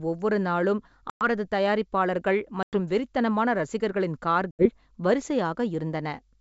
ஒவ்வொரு நாளும் அவரது தயாரிப்பாளர்கள் மற்றும் வெறித்தனமான ரசிகர்களின் கார்கள் வரிசையாக இருந்தன.